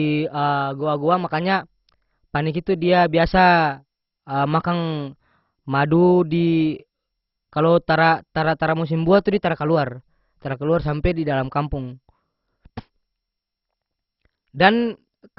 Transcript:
di goa-goa makanya paniki tu dia biasa makang madu di kalo tara tara- tara musim buah tu dia tara kaluar tara kaluar sampe di dalam kampung dan